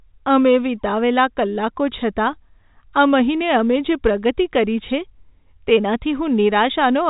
અમે વિતાવેલા કલાકો છતાં આ મહિને અમે જે પ્રગતિ કરી છે તેનાથી હું નિરાશાનો